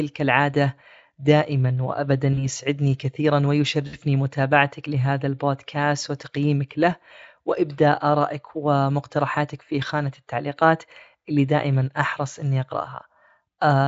كالعادة دائما وأبدا يسعدني كثيرا ويشرفني متابعتك لهذا البودكاست وتقييمك له وإبداء آرائك ومقترحاتك في خانة التعليقات اللي دائما أحرص أني أقرأها آه،